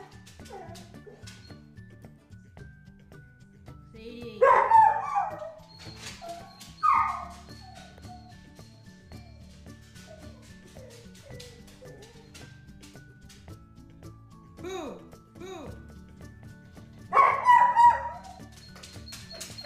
Sadie. Boo!